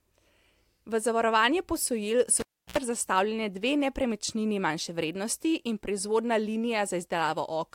V zavarovanje posojil so zastavljene dve nepremičnini manjše vrednosti in proizvodna linija za izdelavo